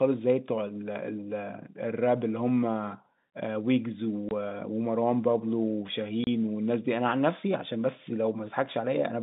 خالص زي بتوع ال- ال- الراب اللي هم آه، ويجز و- ومروان بابلو وشاهين والناس دي انا عن نفسي عشان بس لو ما تضحكش عليا انا